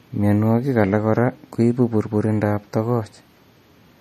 Mionwokik alak koraa koibu burburindab togoch